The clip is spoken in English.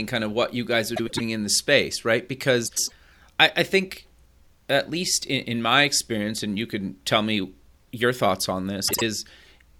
kind of what you guys are doing in the space, right? Because I, I think, at least in, in my experience, and you can tell me your thoughts on this is